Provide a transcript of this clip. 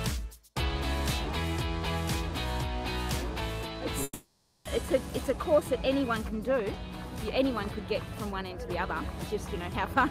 It's it. It's a, it's a course that anyone can do anyone could get from one end to the other. It's just, you know, how fast